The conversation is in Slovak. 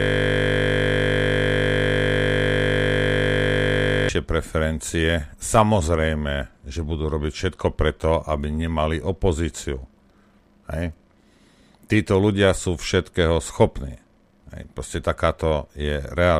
vyššie preferencie. Samozrejme, že budú robiť všetko preto, aby nemali opozíciu. Hej. Títo ľudia sú všetkého schopní. Hej. Proste takáto je